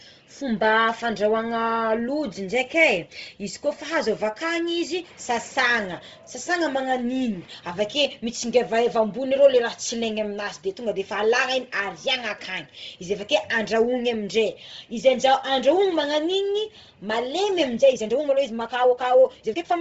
Fomba fandrahoana lojy dreky é izy kôfa azo avakany izy sasana sasanà magnagn'igny avakeo mintsingevaheva ambony ireo ratsy ilagna amignazy tonga de efa alagna igny de efa ariàgna akagny azy avake andrahona amindray izy aminjao andrahoina magnagno agnigny malemy amizay izy andrahoina aloha izy makao akao izy avekeo efa